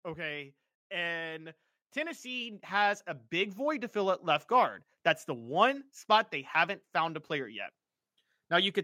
Okay, and Tennessee has a big void to fill at left guard. That's the one spot they haven't found a player yet. Now, you could